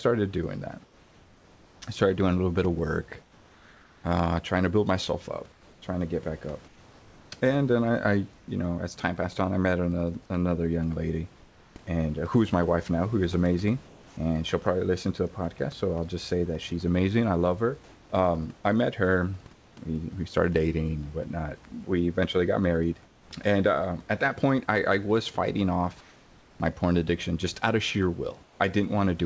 started doing that. I started doing a little bit of work, uh, trying to build myself up trying to get back up. And then I, I you know, as time passed on, I met another, another young lady, and uh, who's my wife now, who is amazing, and she'll probably listen to a podcast. So I'll just say that she's amazing. I love her. Um, I met her. We, we started dating, whatnot. We eventually got married, and uh, at that point, I, I was fighting off my porn addiction just out of sheer will. I didn't want to do